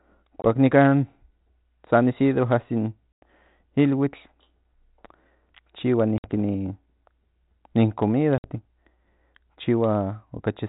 kuak in nikan san isidro así in ilhuitl chihua niki ni tlakual chihua okachi